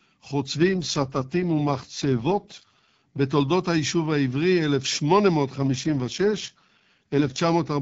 חוצבים, סטטים ומחצבות בתולדות היישוב העברי 1856 1948,